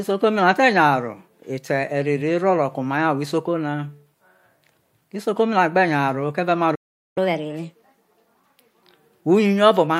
isoko mi na te nya haro ete̠ erere ro̠ ro̠ ke̠ omai awho isoko mina. Isoko mi na gbe nyaharo ho e̠ve̠ maro wo erere uyuuyu e ovo ma